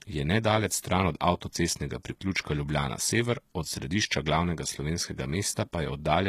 Je nedaleč stran od avtocestnega priključka Ljubljana sever, od središča glavnega slovenskega mesta pa je oddaljena